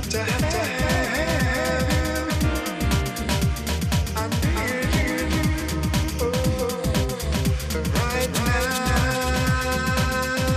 right now.